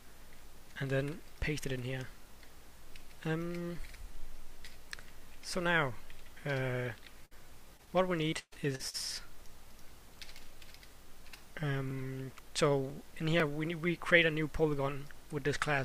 and then paste it in here. Um, so now, uh, what we need is um, so in here we we create a new polygon with this class.